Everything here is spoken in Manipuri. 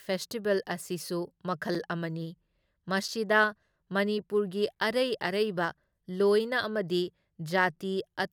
ꯐꯦꯁꯇꯤꯚꯦꯜ ꯑꯁꯤꯁꯨ ꯃꯈꯜ ꯑꯃꯅꯤ, ꯃꯁꯤꯗ ꯃꯅꯤꯄꯨꯔꯒꯤ ꯑꯔꯩ ꯑꯔꯩꯕ ꯂꯣꯏꯅ ꯑꯃꯗꯤ ꯖꯥꯇꯤ